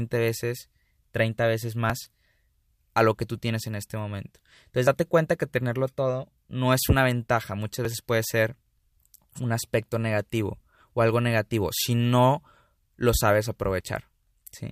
20 veces, 30 veces más a lo que tú tienes en este momento. Entonces date cuenta que tenerlo todo no es una ventaja, muchas veces puede ser un aspecto negativo o algo negativo si no lo sabes aprovechar. ¿sí?